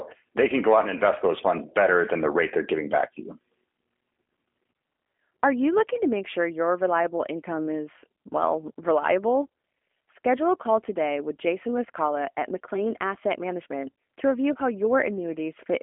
they can go out and invest those funds better than the rate they're giving back to you. Are you looking to make sure your reliable income is well reliable? Schedule a call today with Jason Rizkallah at McLean Asset Management to review how your annuities fit